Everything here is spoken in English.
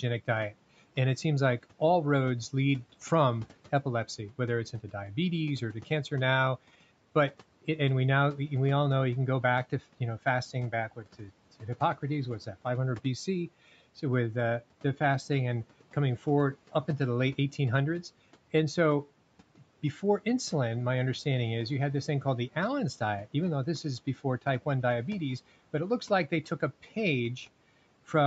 diet, and it seems like all roads lead from epilepsy, whether it's into diabetes or to cancer now. But it, and we now we all know you can go back to you know fasting back to, to Hippocrates. What's that? 500 BC. So with uh, the fasting and coming forward up into the late 1800s, and so before insulin, my understanding is you had this thing called the Allen's diet, even though this is before type 1 diabetes, but it looks like they took a page from